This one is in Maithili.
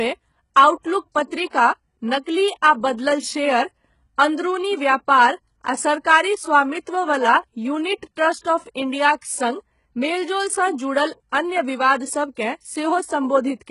आउटलुक पत्रिका, नकली आ बदलल शेयर, अन्दरूनी व्यापार, आ सरकारी स्वामित्ववला यूनिट ट्रस्ट आफ इंडियाक सङ्ग, मेलजोलसँ जुड़ल अन्य विवाद सबकेँ सेहो सम्बोधित